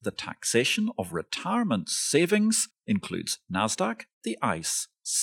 the taxation of retirement savings includes NASDAQ, the ICE,